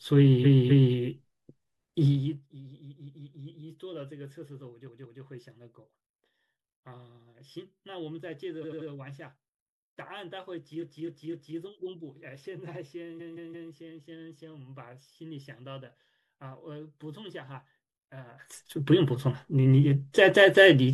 所以一一一一一一一一做到这个测试的时候，我就会想到狗啊。行，那我们再接着往下，答案待会集中公布。哎、现在先先先先，我们把心里想到的啊，我补充一下哈，呃，就不用补充了。你你在在在，你